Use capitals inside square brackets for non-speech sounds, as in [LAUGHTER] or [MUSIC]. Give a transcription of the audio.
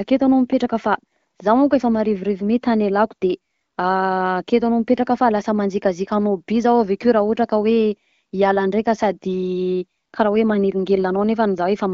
aketo anao mipetraka fa zaho manko efa marivorivo mi tany hialako de [HESITATION] aketo anao mipetraka fa lasa manzikazika anao bi zah avekeo raha ohatra ka hoe hiala ndraika sady karaha hoe magnelingelina anao nefany za efa